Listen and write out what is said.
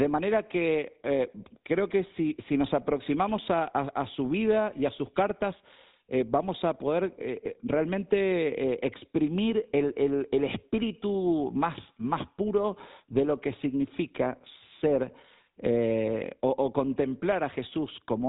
manera que eh, creo que si, si nos aproximamos a, su vida y a sus cartas, eh, vamos a poder eh, realmente exprimir el, espíritu más, más, puro de lo que significa ser o, contemplar a Jesús como